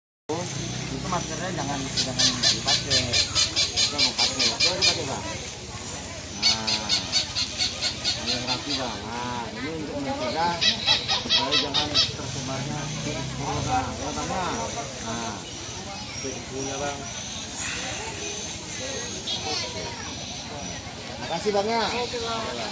itu maskernya jangan jangan dipakai kita mau pakai boleh dipakai bang nah yang rapi bang nah ini untuk mencegah supaya jangan tersebarnya virus corona ya bang nah punya bang makasih bang ya